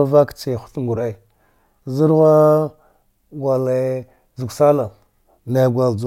ghu vak che hut ngur’e zarghwa gwalee zug sala nai gwa